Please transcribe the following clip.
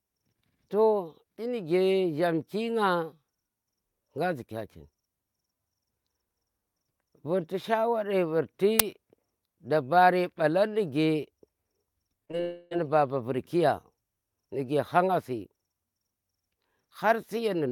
to inige jhamki nga, nga zi ka chin virti shaware nu vurti dabare mbalar nige nu ni baba vurki ya nige ha nga si har siyen ni